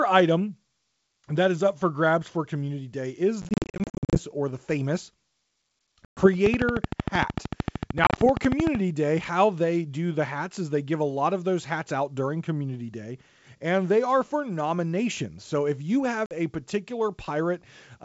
item that is up for grabs for Community Day is the infamous or the famous creator hat. Now, for Community Day, how they do the hats is they give a lot of those hats out during Community Day and they are for nominations. So if you have a particular pirate,